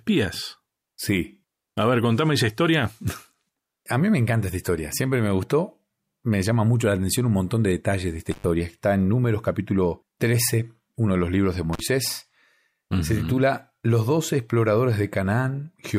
espías. Sí. A ver, contame esa historia. A mí me encanta esta historia, siempre me gustó. Me llama mucho la atención un montón de detalles de esta historia. Está en Números capítulo 13, uno de los libros de Moisés. Se titula Los doce exploradores de Canaán.